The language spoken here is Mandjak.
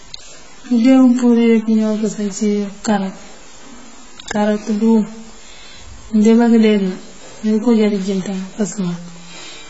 Indee umpurirëwi kañaw këënkës ací karot, karot dëwum mëëndeemba këëndembël ndoonkoondoo ndëënjënţan këënkës mak.